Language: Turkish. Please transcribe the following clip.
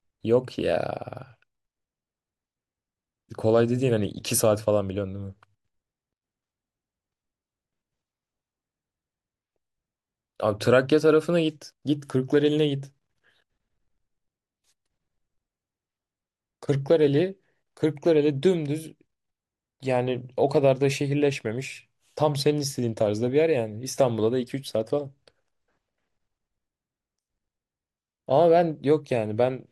Yok ya. Kolay dediğin hani 2 saat falan biliyorsun değil mi? Abi Trakya tarafına git. Git Kırklareli'ne git. Kırklareli, Kırklareli dümdüz yani o kadar da şehirleşmemiş. Tam senin istediğin tarzda bir yer yani. İstanbul'a da iki üç saat falan. Ama ben yok yani ben